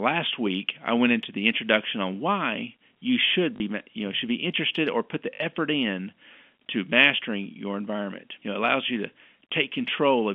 last week I went into the introduction on why you should be you know should be interested or put the effort in to mastering your environment. You know, it allows you to take control of